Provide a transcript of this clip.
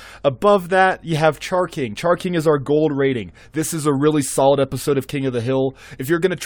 Above that, you have Char King. Char King is our gold rating. This is a really solid episode of King of the Hill. If you're going to